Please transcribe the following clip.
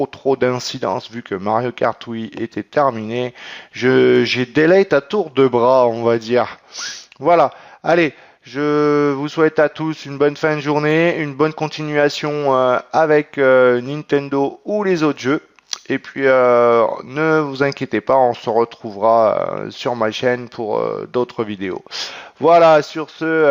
trop d'incidence vu que Mario Kart oui, était terminé, j'ai délai à tour de bras, on va dire. Voilà, allez, je vous souhaite à tous une bonne fin de journée, une bonne continuation avec Nintendo ou les autres jeux. Et puis euh, ne vous inquiétez pas, on se retrouvera euh, sur ma chaîne pour euh, d'autres vidéos. Voilà, sur ce,